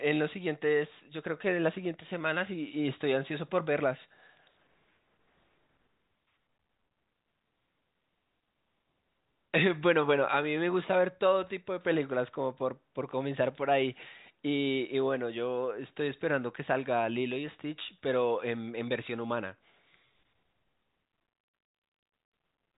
eh, en los siguientes, yo creo que en las siguientes semanas y, y estoy ansioso por verlas. bueno, bueno, a mí me gusta ver todo tipo de películas, como por, por comenzar por ahí. Y, y bueno, yo estoy esperando que salga Lilo y Stitch, pero en, en versión humana.